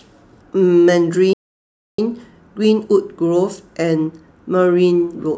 Mandarin Greenwood Grove and Merryn Road